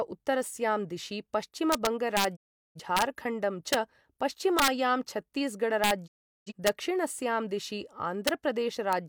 उत्तरस्यां दिशि पश्चिमबङ्गराज्यं झारखण्डं च, पश्चिमायां छत्तीसगढ राज्यं, दक्षिणस्यां दिशि आन्ध्रप्रदेश